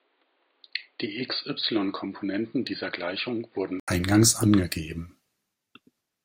Die x-y-Komponenten dieser Gleichung wurden eingangs angegeben.